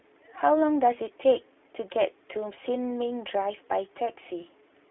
how long does it take to get to Sin Ming Drive by taxi